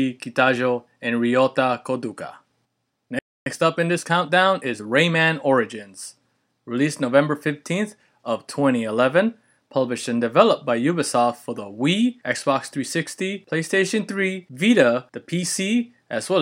Kitajo, and Ryota Kozuka. Next up in this countdown is Rayman Origins. Released November 15th of 2011, published and developed by Ubisoft for the Wii, Xbox 360, PlayStation 3, Vita, the PC, as well